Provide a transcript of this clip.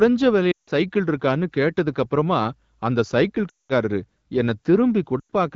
குறஞ்ச விலையில சைக்கிள் இருக்கான்னு கேட்டதுக்கப்புறமா அந்த சைக்கிள் கடைக்காரரு என்ன திரும்பி கூட பாக்கல.